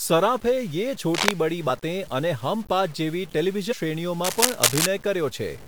સરાફે 'યે છોટી બડી બાતેં' અને 'હમ પાંચ' જેવી ટેલિવિઝન શ્રેણીઓમાં પણ અભિનય કર્યો છે.